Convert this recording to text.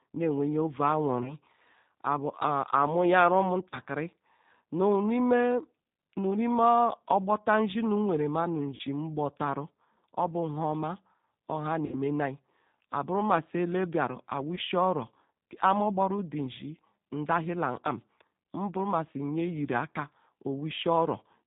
weya wu awuri ah abu amuyala umu ntakari nukmeh ogbor cha mini nwere mumu nzim gbitaya obu nhoma obu nheha neh mene-ayi abunu masi ele-bayaru ayi wushi oro eh moh ghoro the nzim dahila-arm but njim